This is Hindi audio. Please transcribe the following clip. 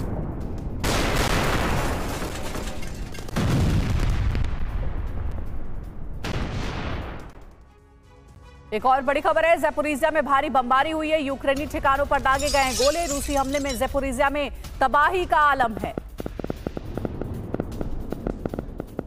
एक और बड़ी खबर है जेपोरीजिया में भारी बमबारी हुई है यूक्रेनी ठिकानों पर दागे गए हैं गोले रूसी हमले में जेपोरीजिया में तबाही का आलम है